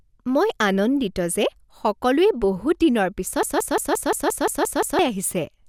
মই আনন্দিত যে সকলোৱে বহুত দিনৰ পিছত আহিছে